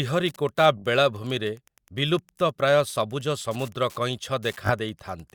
ଶ୍ରୀହରିକୋଟା ବେଳାଭୂମିରେ ବିଲୁପ୍ତପ୍ରାୟ ସବୁଜ ସମୁଦ୍ର କଇଁଛ ଦେଖାଦେଇଥାନ୍ତି